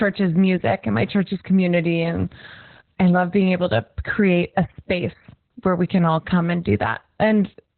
church is music and my church is community. And I love being able to create a space where we can all come and do that. And